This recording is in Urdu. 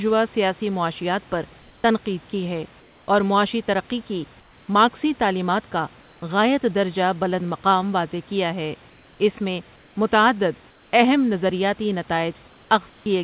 بورژوا سیاسی معاشیات پرتنقید کی ہے اور معاشی ترقی کی مارکسی تعلیمات کاغایت درجہ بلند مقام واضح کیا ہے اس میں متعدد اہم نظریاتی نتائج اخد کیے